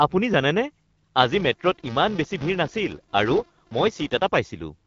আপুনি জানেনে আজি মেট্ৰ'ত ইমান বেছি ভিৰ নাছিল আৰু মই ছীট এটা পাইছিলোঁ?